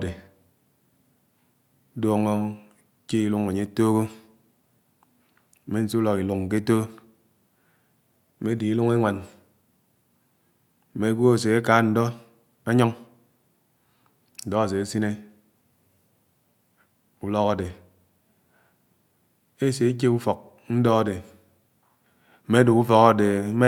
ádé, edúngò eché ilúng añye àtóhó, mmè nsùhọ́ ilúng ke ató mm̄e ato ilúng enwán, mmē ágwo aséka ñdọ anyòng. Ndo asés’iné ùfọ́k adé, esédé ufọk ndọ adé mme ádé ufọk adé ama